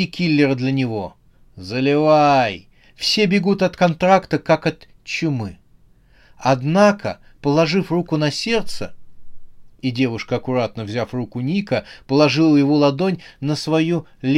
киллера для него», Заливай! Все бегут от контракта, как от чумы. Однако, положив руку на сердце, и девушка, аккуратно взяв руку Ника, положила его ладонь на свою